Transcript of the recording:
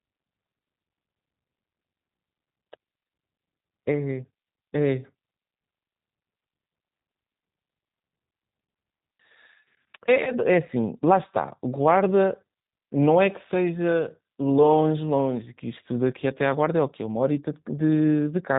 É, é. É, é é assim, lá está. Guarda não é que seja longe, longe, que isto daqui até à Guarda é o quê? Uma horita de, de- de